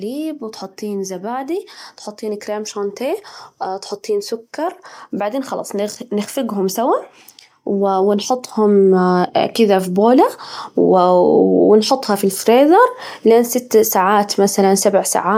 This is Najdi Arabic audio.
حليب ،وتحطين زبادي، تحطين كريم شانتيه، تحطين سكر، بعدين خلاص نخ نخفجهم سوا، و ونحطهم كذا في بولة، و و نحطها في الفريزر لست ساعات مثلاً سبع ساعات